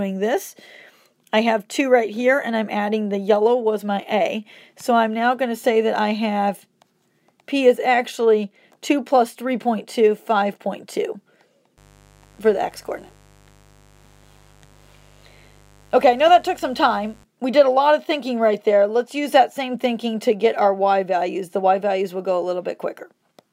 doing this. I have 2 right here, and I'm adding the yellow was my a. So I'm now going to say that I have p is actually 2 plus 3.2, 5.2 for the x coordinate. Okay, I know that took some time. We did a lot of thinking right there. Let's use that same thinking to get our y values. The y values will go a little bit quicker.